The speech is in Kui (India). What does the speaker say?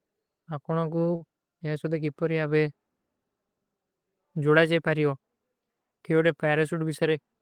ଅକୋନା କୁ ଯହାଁ ସୋଧେ କିପର ଯାବେ ଜୋଡା ଜାଏ ପାରିଯୋଂ। କିଯୋଡେ ପୈରେଶୂଟ ଭୀ ସରେ